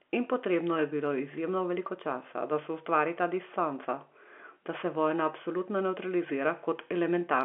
In potrebno je bilo izjemno veliko časa, da se ustvari ta distanca, da se vojna absolutno nevtralizira kot elementarno